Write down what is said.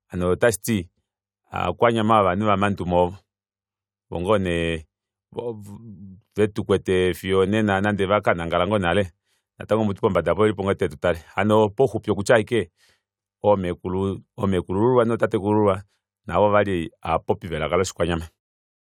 hano otashiti ovakwanyama vovanhu vamandume oovo ovo ngoo nee vetukwete fiyo onena nande vakanangala ngoo nale natango mutu pombada aapo ovelipo ngoo tetutale. Hano pauxupi oomeekulu omekulululwa notaatekulululwa navo ovali ovapopi velaka loshikwanyama